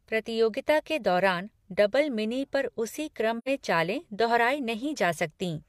प्रतियोगिता के दौरान डबल मिनी पर उसी क्रम में चालें दोहराई नहीं जा सकतीं।